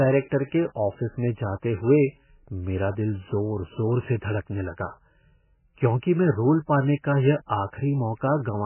director के office में जाते हुए मेरा दिल ज़ोर ज़ोर से धड़कने लगा, क्योंकि मैं रोल पाने का यह आखिरी मौका